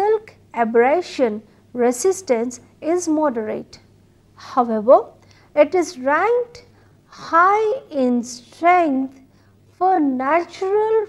Silk abrasion resistance is moderate. However, it is ranked high in strength for natural